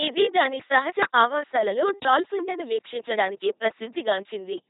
ఇది దాని సహజ ఆవాసాలలో డాల్ఫిన్లను వీక్షించడానికి ప్రసిద్ధిగాంచింది.